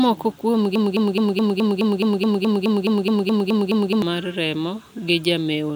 moko kuomgi mar remo gi jamewo